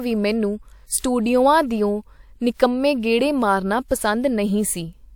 ਵੀ ਮੈਨੂੰ ਸਟੂਡੀਓਆਂ ਦਿਓ ਨਿਕੰਮੇ ਗੇੜੇ ਮਾਰਨਾ ਪਸੰਦ ਨਹੀਂ ਸੀ.